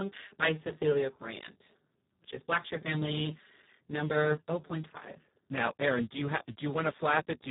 by Cecilia Grant, which is Blackshear Family number 0.5. Now, Erin, do you ha- do you want to flap it? Do